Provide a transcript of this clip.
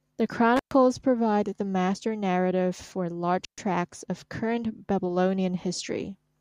The Chronicles provide the "master narrative" for large tracts of current Babylonian history.